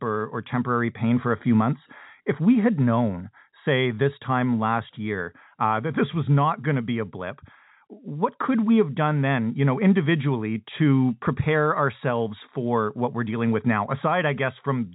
or or temporary pain for a few months. If we had known, say this time last year, uh, that this was not going to be a blip, what could we have done then, you know, individually to prepare ourselves for what we're dealing with now? Aside, I guess, from